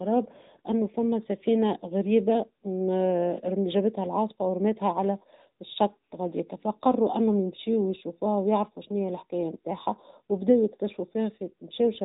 قراب أنوا فما سفينة غريبة جابتها العاصفة ورماتها على الشط غاديكا فقروا أنهم يمشيو ويعرفوا شنيا الحكاية نتاعها وبداو يكتشفوا فيها مشاو